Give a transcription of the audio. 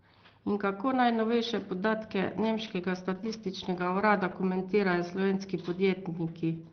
In kako najnovejše podatke nemškega statističnega urada komentirajo slovenski podjetniki?